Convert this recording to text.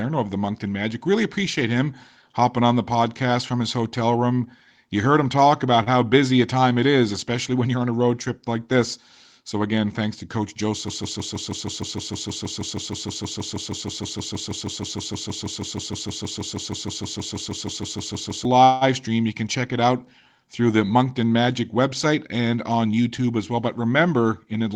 of the Moncton Magic. Really appreciate him hopping on the podcast from his hotel room. You heard him talk about how busy a time it is, especially when you're on a road trip like this. So, again, thanks to Coach Joe Salerno live stream, you can check it out through the Moncton Magic website and on YouTube as well. But remember, in